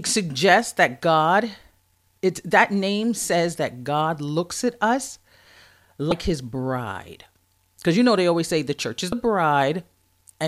suggests that God, it that name says that God looks at us like his bride. Because you know they always say the church is the bride,